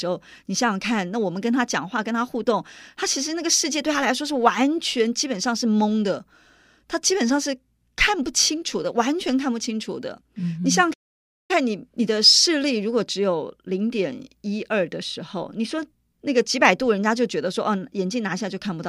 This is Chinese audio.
时候，你想想看，那我们跟他讲话、跟他互动，他其实那个世界对他来说是完全基本上是懵的，他基本上是看不清楚的，完全看不清楚的。嗯，你想想看你你的视力如果只有零点一二的时候，你说那个几百度，人家就觉得说哦眼镜拿下就看不到，